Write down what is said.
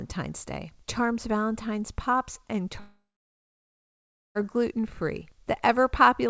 Valentine's Day. Charms Valentine's Pops and Charms are gluten free. The ever popular